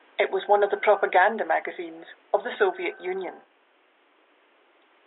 It was one of the propaganda magazines of the Soviet Union.